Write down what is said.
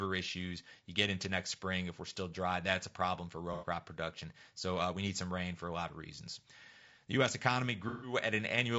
issues. You get into next spring, if we're still dry, that's a problem for row crop production. So uh, we need some rain for a lot of reasons. The U.S. economy grew at an